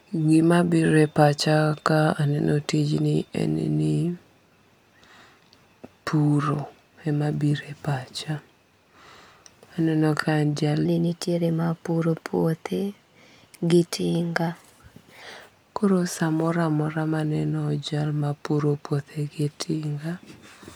Gima biro e pacha ka aneno tijni en ni puro ema biro e pacha. Aneno ka jalni nitiere ma puro puothe, gi tinga. Koro samora amora maneno jal mapuro puothe gi tinga,